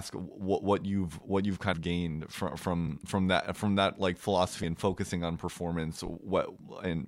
ask what, what you've what you've kind of gained from from from that from that like philosophy and focusing on performance, what and